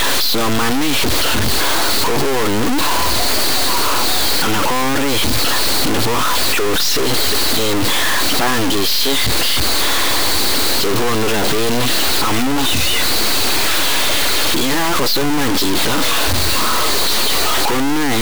somanet kokonu anan ko oreet Nebo chorset en benkishek chekonu rabinik amun yekakosoman chito ko noee